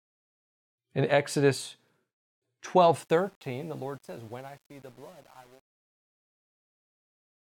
In Exodus 12:13, the Lord says, "When I see the blood, I will pass over you." So